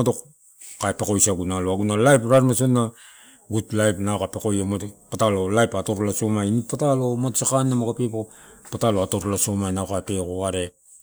kae peko isagu nalo aguna laip rarema sodina gut laip nalo kae pekoia umado patalo taip atorola soami, inipatalo umado sakani maguka pepeko patalo atorola soma nalo kae peko. Aree